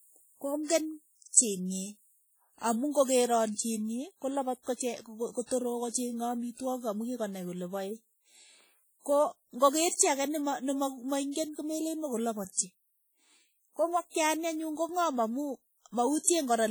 kongen chiit chii, amu kongerook chiit nyii, kolapat koche kotorok kochenge amitwogik amu kikonai kole pae, ko ngokeer chii ake ne ma- ma- ma ingen ko meleen ma kolapatchi, ko ingokchani anyun ko ng'am amu mautyeen kora